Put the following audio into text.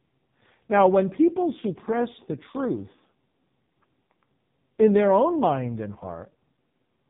Now, when people suppress the truth in their own mind and heart,